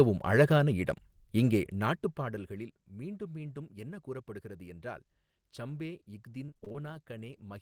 மிகவும் அழகான இடம், இங்கே நாட்டுப்பாடல்களில் மீண்டும்மீண்டும் என்ன கூறப்படுகிறது என்றால் சம்பே இக் தின் ஓணா கனே